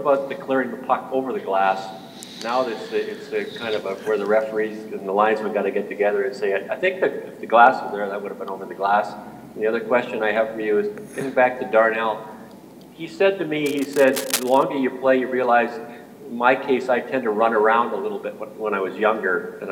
about the clearing the puck over the glass? now it's it's kind of a, where the referees and the linesmen got to get together and say, I think if the glass was there, that would have been over the glass. And the other question I have for you is getting back to Darnell. He said to me, he said, the longer you play, you realize, in my case, I tend to run around a little bit when I was younger, and